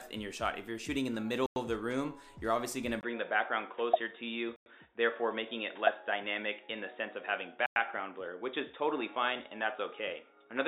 in your shot. If you're shooting in the middle of the room, you're obviously gonna bring the background closer to you, therefore making it less dynamic in the sense of having background blur, which is totally fine and that's okay. Another smart